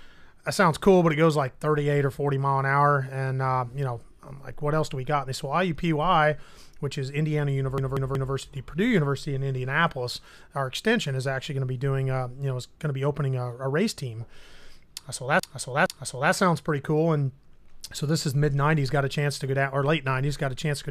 that sounds cool, but it goes like 38 or 40 mile an hour, and uh, you know, I'm like, what else do we got? And they said, well, IUPUI which is Indiana University, Purdue University in Indianapolis. Our extension is actually going to be doing, a, uh, you know, is going to be opening a, a race team. So that sounds pretty cool. And so this is mid 90s, got a chance to go down, or late 90s, got a chance to go